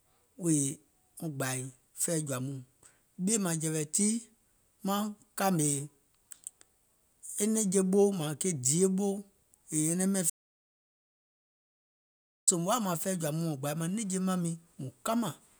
wèè wɔŋ gbȧì fɛɛ̀ jɔ̀ȧ mɔɔ̀ŋ, ɓìèmȧŋjɛ̀wɛ̀ tii, maŋ kȧmè e nɛ̀ŋje ɓou mȧȧŋ ke die ɓou, è nyɛnɛŋ sèèùm woȧ mȧȧŋ wɔŋ fɛɛ̀ jɔ̀ȧ mɔɔ̀ŋ wɔŋ gbaì maŋ nɛ̀ŋje mȧŋ miiŋ mùŋ kamȧŋ